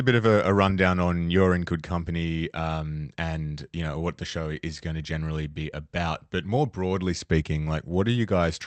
a bit of a, a rundown on you're in good company um, and you know what the show is going to generally be about. But more broadly speaking, like what are you guys